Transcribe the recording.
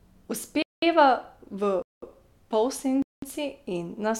Uspeva v polsenci in na